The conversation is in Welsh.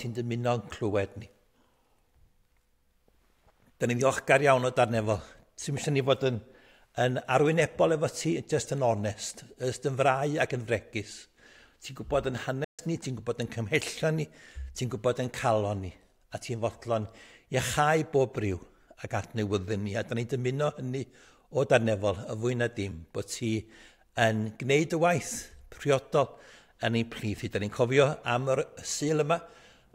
ti'n dymuno'n clywed ni. Da ni'n ddiolchgar iawn o darnau fo. Ti'n mysio ni fod yn, yn arwynebol efo ti, just yn onest, jyst yn frau ac yn fregus. Ti'n gwybod yn hanes ni, ti'n gwybod yn cymhellon ni, ti'n gwybod yn calon ni, a ti'n fodlon iachau bob rhyw ac at newyddyn ni, a da ni'n dymuno hynny o darnefol y fwy na dim bod ti yn gwneud y waith priodol yn ein plith. Da ni'n cofio am yr syl yma